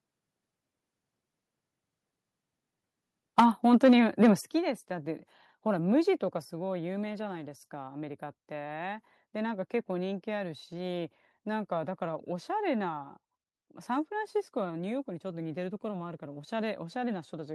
あ、本当に、でも好きですだって、ほら、無地とかすごい有名じゃないですか、アメリカって。で、なんか結構人気あるし、なんかだからおしゃれな、サンフランシスコはニューヨークにちょっと似てるところもあるから、おしゃれ、おしゃれな人たち